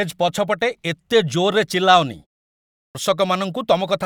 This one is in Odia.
ପଛପଟେ ଏତେ ଜୋର୍‌ରେ ଚିଲ୍ଲାଅନି । ଦର୍ଶକମାନଙ୍କୁ ତମ କଥା